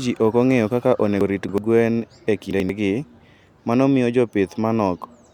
ji ok ong'eyo kaka onego orit gwen e kindegi, mano miyo jopith manok